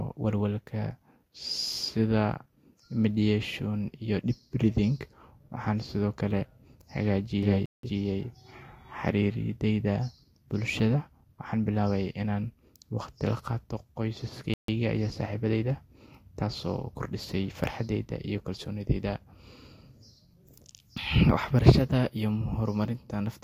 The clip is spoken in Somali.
walwalka sida meditation iyo deep breathing. Waxaan sidoo kale hagaajiyay xiriiradayda bulshada, waxaan billaabay inaan waqti la qaato qoyskeyga iyo saaxiibadayda, taasoo kordhisay farxaddayda iyo kalsoonidayda. Waxbarashada iyo horumarinta